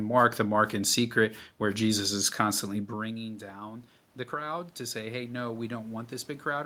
Mark, the Markan secret, where Jesus is constantly bringing down the crowd to say, hey, no, we don't want this big crowd around